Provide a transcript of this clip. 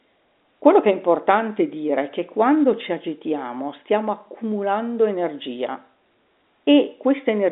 Quello che è importante dire è che quando ci agitiamo stiamo accumulando energia e questa energia